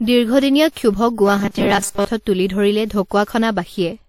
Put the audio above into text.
দীৰ্ঘদিনীয়া ক্ষোভক গুৱাহাটীৰ ৰাজপথত তুলি ধৰিলে ঢকুৱাখনাবাসীয়ে